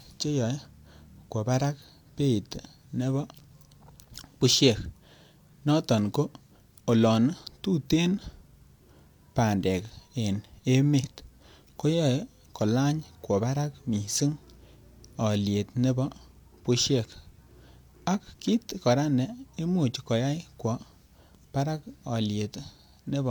Che yoe kwo barak alyet ab busiek noton ko olon tuten bandek en emet koyoe kolany alyet nebo busyek ak kit kora ne Imuch koyai kwo barak alyet nebo